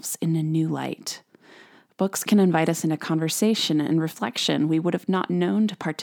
in a new light Books can invite us into conversation and reflection we would have not known to